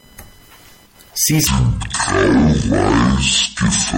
Sie sind grauweiß